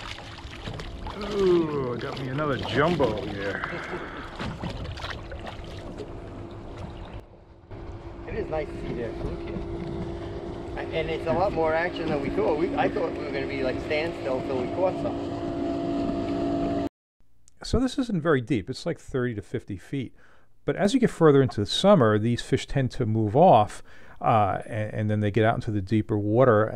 Ooh, got me another jumbo here. It is nice to see there. And it's a lot more action than we thought. We, I thought we were going to be like standstill till we caught something. So this isn't very deep. It's like 30 to 50 feet. But as you get further into the summer, these fish tend to move off. Uh, and, and, then they get out into the deeper water.